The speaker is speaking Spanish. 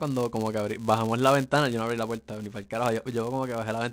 cuando como que bajamos la ventana, yo no abrí la puerta, ni para el carajo. Yo, como que bajé la ventana